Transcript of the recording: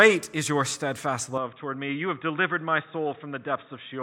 great is your steadfast love toward me. You have delivered my soul from the depths of